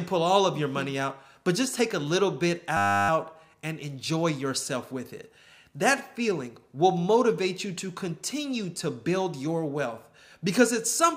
pull all of your money out, but just take a little bit out and enjoy yourself with it. That feeling will motivate you to continue to build your wealth because at some